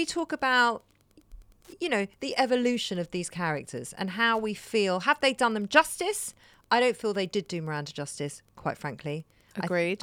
talk about you know, the evolution of these characters and how we feel. Have they done them justice? I don't feel they did do Miranda justice, quite frankly. Agreed.